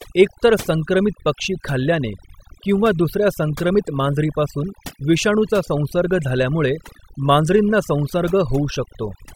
एकतर संक्रमित पक्षी खाल्ल्याने किंवा दुसर्या संक्रमित मांजरीपासून विषाणूचा संसर्ग झाल्यामुळे मांजरींना संसर्ग होऊ शकतो.